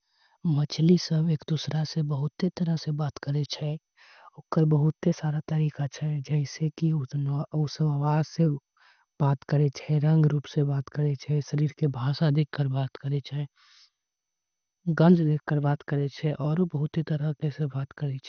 मछली सब एक दुसर से बहुते तरीका से बात करे छे। ओकर बहुते तरीका छे जैसे कि ओसो आवाज से। रंगरूप से बात करे छे गंध देके बात करे छे आऊ बहुत। ही तरीका से बात